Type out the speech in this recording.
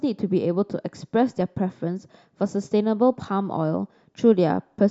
need to be able to express their preference for sustainable palm oil through their